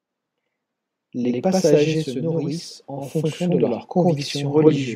Les passagers se nourrissent en fonction de leurs convictions religieuses.